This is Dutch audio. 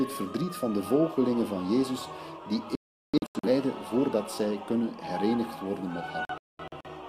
het verdriet van de volgelingen van Jezus die eerst moeten lijden voordat zij kunnen herenigd worden met Hem.